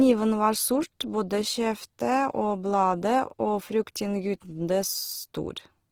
Kniven var sort, både skjeftet og bladet, og fryktinngytende stor.